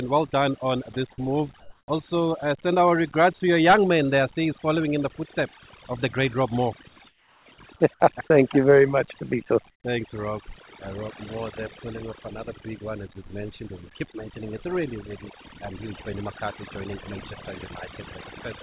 and well done on this move. Also, uh, send our regrets to your young man there. Steve is following in the footsteps of the great Rob Moore. Thank you very much, to be so. Thanks, Rob. Uh, Rob Moore, they're pulling off another big one, as we've mentioned, or we keep mentioning. It's a really, really um, huge Benny McCarthy joining Manchester United as a first